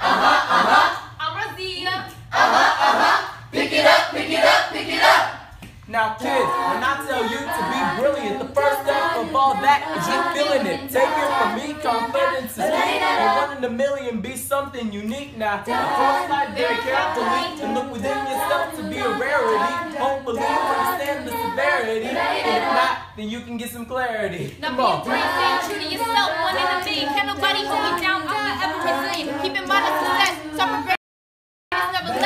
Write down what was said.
uh-huh. I'm Rahzia. Uh-huh, uh-huh. Pick it up, pick it up, pick it up. Now kids, when I tell you to be brilliant, the first step of all that is you feeling it. Take it from me, confidence is key. And one in a million be something unique now. The life very carefully and look within yourself to be a rarity. Don't believe, understand the severity. And if not, then you can get some clarity. Now be a true to yourself, one in a million. Can nobody